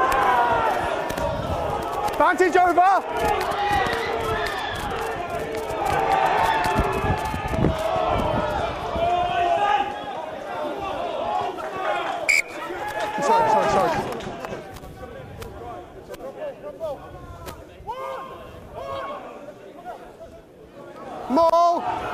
Xin c